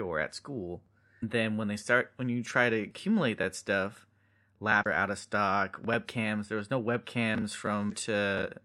or at school. And then when they start, when you try to accumulate that stuff, laptops were out of stock. Webcams. There was no webcams from to